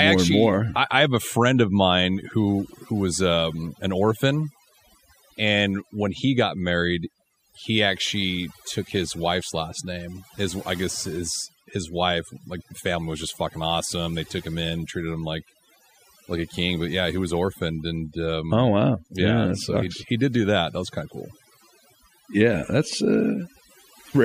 actually, more. I, I have a friend of mine who who was um, an orphan, and when he got married, he actually took his wife's last name. His, I guess, his his wife, like the family was just fucking awesome. They took him in, treated him like like a king. But yeah, he was orphaned, and um, oh wow, yeah. yeah so he, he did do that. That was kind of cool. Yeah, that's uh, it's